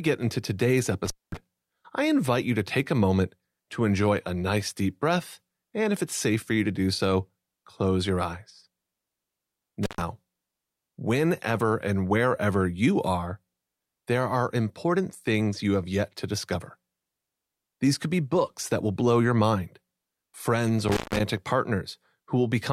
get into today's episode, I invite you to take a moment to enjoy a nice deep breath, and if it's safe for you to do so, close your eyes. Now, whenever and wherever you are, there are important things you have yet to discover. These could be books that will blow your mind, friends or romantic partners who will become